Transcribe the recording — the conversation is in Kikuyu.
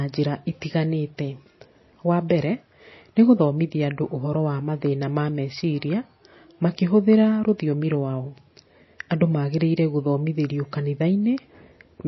njĩra itiganĩte. Wa mbere nĩ gũthomithia andũ ũhoro wa mathĩna ma meciria, makĩhũthĩra rũthiomi rwao, andũ magĩrĩire gũthomithĩrio kanitha-inĩ,